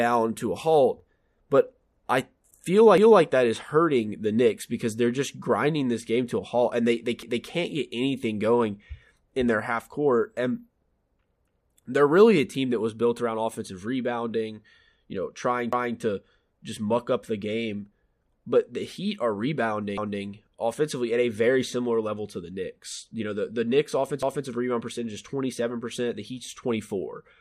down to a halt feel like that is hurting the Knicks because they're just grinding this game to a halt and they, they can't get anything going in their half court. And they're really a team that was built around offensive rebounding, you know, trying to just muck up the game. But the Heat are rebounding offensively at a very similar level to the Knicks. You know, the, the Knicks offensive rebound percentage is 27%, the Heat's 24.